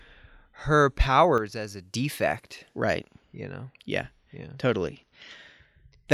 her powers as a defect. Right. You know. Yeah. Yeah. Totally.